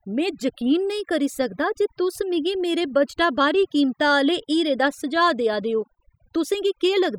में जकीन नेईं करी सकदा जे तुस मिगी मेरे बजटा बाह्‌री कीमता आह्‌ले हीरे दा सुझाऽ देआ दे ओ! तुसें गी केह् लगदा